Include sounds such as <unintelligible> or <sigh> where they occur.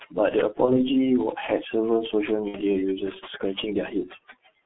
but the apology <unintelligible> had several social media users scratching their heads